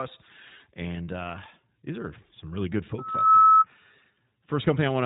us. And uh, these are some really good folks out there. First company I want